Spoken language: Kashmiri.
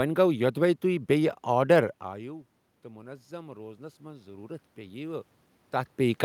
وۅں گوٚو یوٚدوے تۅہہِ بییہِ آرڈر آیوٕ تہٕ منظم روزنس منٛز ضرورت پییہِ وٕ تتھ پیٚیہِ